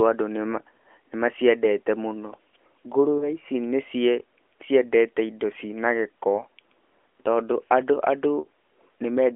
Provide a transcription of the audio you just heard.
andũ nĩ maciendete mũno. Ngũrũwe ici nĩ ciendete indo ciĩ na gĩko tondũ, andũ nĩ